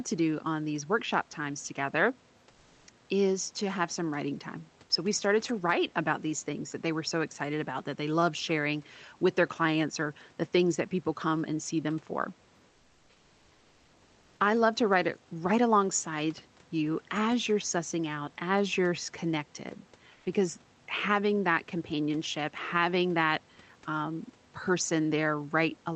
to do on these workshop times together is to have some writing time. So we started to write about these things that they were so excited about that they love sharing with their clients or the things that people come and see them for. I love to write it right alongside you as you're sussing out, as you're connected, because having that companionship, having that um, person there right